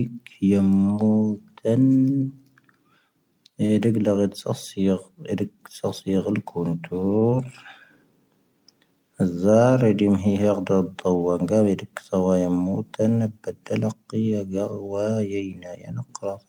ⵢⴰⵎⵎoⵓⵜⴰⵏ ⴰⴷⵉⵍⴰⴳⴰⴷ ⵙⴰⵙⵢⴰⵇ ⴰⵍⵉⴽ ⵙⴰⵙⵢⴰⵇ ⴰⵍ ⴽⵓⵏⵜⵓⵔ. ⴰⵣ ⵣⴰⵀⴰⵔⴰⴷⵉⵎ ⵀⵉⵢⴰⴷⴰⴷ ⴷⴰⵡⴰⴳⴰ ⴰⴷⵉⵍⴰⴽ ⵙⴰⵡⴰ ⵢⴰⵎⵎoⵓⵜⴰⵏ ⴰⴷⵉⵍⴰⴽ ⵢⴰⴳⴰⵡⴰ ⵢⴰⵢⵏⴰ ⵢⴰⵏⴰⵇⵔⴰⴼ